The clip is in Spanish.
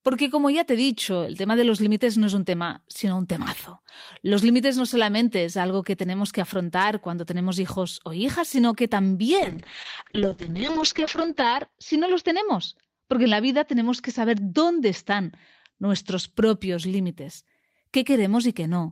Porque como ya te he dicho, el tema de los límites no es un tema, sino un temazo. Los límites no solamente es algo que tenemos que afrontar cuando tenemos hijos o hijas, sino que también lo tenemos que afrontar si no los tenemos. Porque en la vida tenemos que saber dónde están nuestros propios límites, qué queremos y qué no,